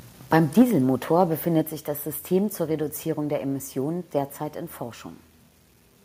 Beim Dieselmotor befindet sich das System zur Reduzierung der Emissionen derzeit in Forschung.